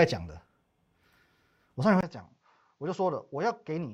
讲的，我上礼拜讲，我就说了，我要给你